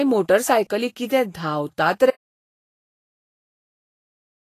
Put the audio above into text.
मोटारसायकली कितें धांवतात